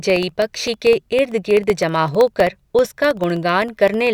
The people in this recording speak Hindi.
विजयी पक्षी के इर्द गिर्द जमा होकर उसका गुणगान करने